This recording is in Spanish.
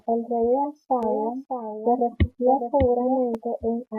el rey de Arzawa, se refugió seguramente en